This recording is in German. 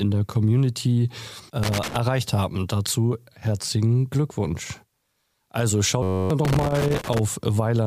in der Community äh, erreicht haben. Dazu herzlichen Glückwunsch. Also schaut nochmal auf